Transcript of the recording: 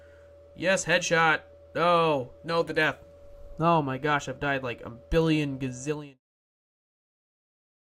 Yes, headshot. Oh, no, the death. Oh my gosh, I've died like a billion gazillion times in this video.